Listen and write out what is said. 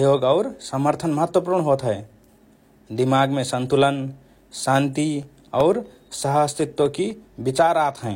सहयोग और समर्थन महत्वपूर्ण होत हए । दिमागमे सन्तुलन, शान्ति और सह–अस्तित्वकि विचार आत हएँ